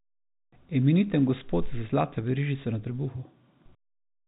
Imeniten gospod z zlato verižico na trebuhu.